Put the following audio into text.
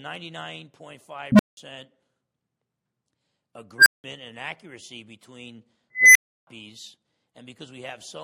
99.5% agreement and accuracy between copies, and because we have so